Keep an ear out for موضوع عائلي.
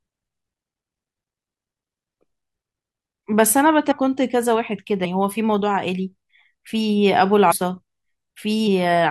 بس انا بتابع كنت كذا واحد كده هو في موضوع عائلي في ابو العروسه في آه،